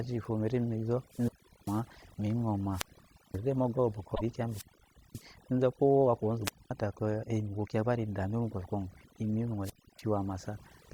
aji fo mire mizɔ miøɔma mire mɔkɔ wubɔkɔ miri kiya kwo aku ozu amata emi wo kiya gba vi dameni øɔ ɔnuwu kwɔfi kwɔgu imi uwu mi wu amasa